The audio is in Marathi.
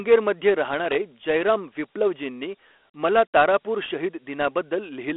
मुंगेरमध्ये रहाणारे जयराम विप्लव़जींनी मला तारापूर शहिद दिनाबद्दल लिहिलं